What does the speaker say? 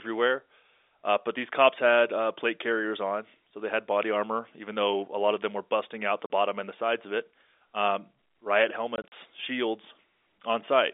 everywhere. Uh, but these cops had uh, plate carriers on, so they had body armor, even though a lot of them were busting out the bottom and the sides of it. Um, riot helmets, shields, on site.